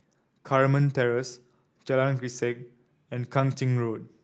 Carmen Terrace Jalan Grisek and Kang Ching Road